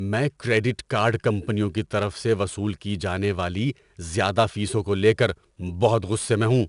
میں credit card کمپنیوں کی طرف سے وصول کی جانے والی زیادہ فیسوں کو لے کر بہت غصے میں ہوں۔